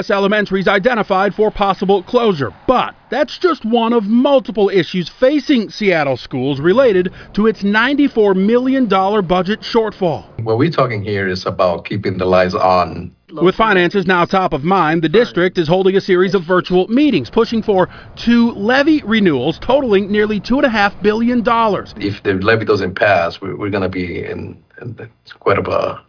elementaries identified for possible closure, but that's just one of multiple issues facing Seattle schools related to its $94 million budget shortfall. What we're talking here is about keeping the lights on with finances now top of mind, the district is holding a series of virtual meetings, pushing for two levy renewals totaling nearly $2.5 billion. If the levy doesn't pass, we're, going to be in and it's quite of a,